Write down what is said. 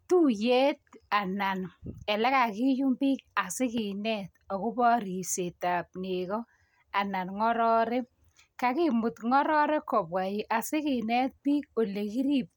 tuiyet anan lekakiyum pik asi kinet akobo ripsetab nego anan ng'ororek. Kakimut ng'orkrek kobwa yu asikinet pik